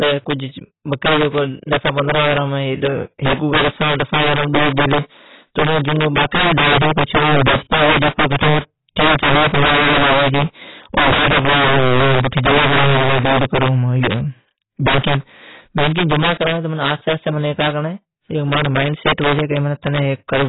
ھی ھیکوکی ڈساں ھزارام ڈو گیلیا، تو باکرا عید آوی اوم بیچتی گھٹ میں گھٹ ٹیھ چالیھ پنجاھ ھزاراں جا ھوی چھی، ائا اٹھو جما کراویںبینیم کاں تو آھستی آھستی مانڑی مائیڈ سیٹ ھوی چھی۔ مین